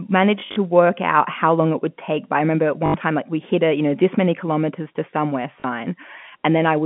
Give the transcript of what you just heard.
managed to work out how long it would take. But I remember at one time, like we hit a you know this many kilometers to somewhere sign, and then I would